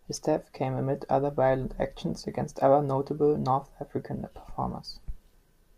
His death came amid other violent actions against notable North African performers.